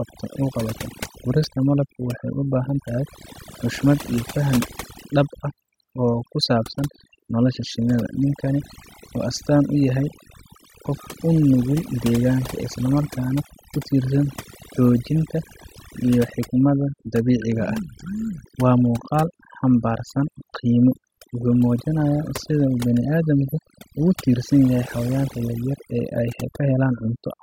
u qabato. Gurista malabka waxay u baahan tahay xushmad iyo faham dhab ah oo ku saabsan nolosha shinnida. Ninkani wuxuu astaan u yahay qof u nugul deegaanka, isla markaana ku tiirsan xooggiisa iyo xikmadda dabiiciga ah. Waa muuqaal xambaarsan qiimo wuxuu muujinayaa sida ay bini’aadamku ugu tiirsan yihiin xayawaanka yar yar si ay u helaan cunto,